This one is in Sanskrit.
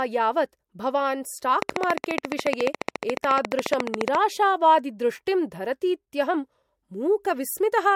यावत् भवान् स्टाक्मार्केट् विषये एतादृशं निराशावादिदृष्टिं धरतीत्यहं मूकविस्मितः